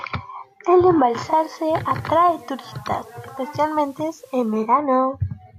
El embalse atrae turistas, especialmente en el verano.